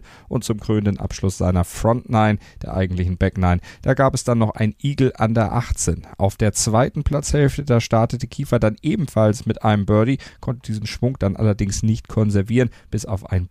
und zum krönenden Abschluss seiner Front 9, der eigentlichen Back 9. Da gab es dann noch ein Eagle an der 18. Auf der zweiten Platzhälfte, da startete Kiefer dann ebenfalls mit einem Birdie, konnte diesen Schwung dann allerdings nicht konservieren, bis auf ein